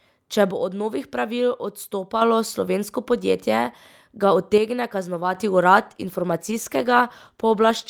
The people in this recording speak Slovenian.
Če bo od novih pravil odstopalo slovensko podjetje, ga utegne kaznovati Urad informacijskega